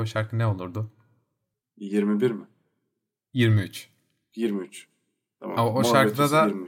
o şarkı ne olurdu? 21 mi? 23. 23. Tamam. Ama o şarkıda da 23.